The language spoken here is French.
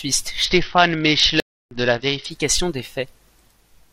suisse Stefan Maechler de la vérification des faits.